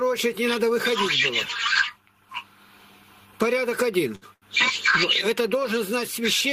очередь не надо выходить было. Порядок один. Это должен знать священник